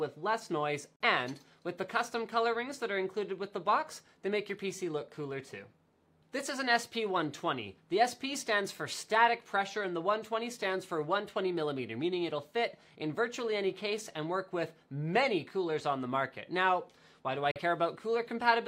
with less noise and with the custom color rings that are included with the box, they make your PC look cooler too. This is an SP120. The SP stands for static pressure and the 120 stands for 120 millimeter, meaning it'll fit in virtually any case and work with many coolers on the market. Now, why do I care about cooler compatibility?